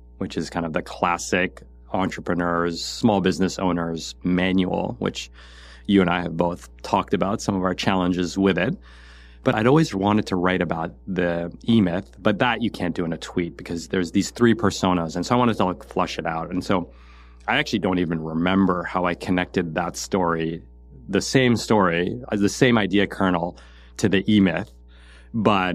which is kind of the classic entrepreneurs, small business owners manual, which you and I have both talked about some of our challenges with it. But I'd always wanted to write about the E Myth, but that you can't do in a tweet because there's these three personas. And so I wanted to like flush it out. And so I actually don't even remember how I connected that story, the same story, uh, the same idea kernel to the E Myth. But